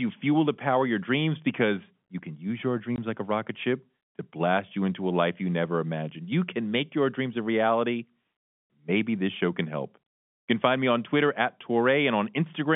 you fuel to power your dreams because you can use your dreams like a rocket ship to blast you into a life you never imagined. You can make your dreams a reality. Maybe this show can help. You can find me on Twitter at Touré and on Instagram